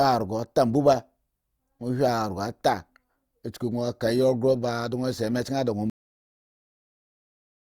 arugu ta mbo ba won hwi arugu ta chuk gon ka ayi gro ba adan se me chen da won